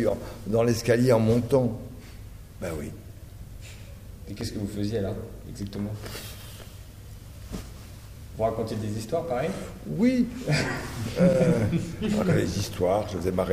dans l'escalier en montant. Ben oui. Et qu'est-ce que vous faisiez là, exactement vous racontiez des histoires, pareil Oui. les euh, euh. histoires, je faisais marrer